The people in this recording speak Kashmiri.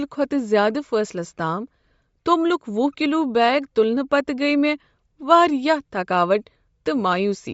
کھۄتہٕ زیادٕ فٲصلس تام توٚملک ۄہُ کلو بیگ تلنہٕ پتہٕ گٔیہ مےٚ واریاہ تھکاوٹ تہٕ مایوسی